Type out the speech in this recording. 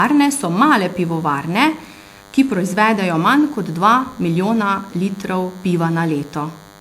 so male pivovarne, ki proizvedejo manj kot dva milijona litrov piva na leto.